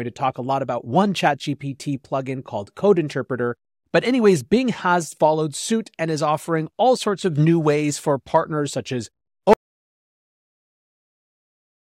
to talk a lot about one ChatGPT plugin called Code Interpreter. But, anyways, Bing has followed suit and is offering all sorts of new ways for partners such as like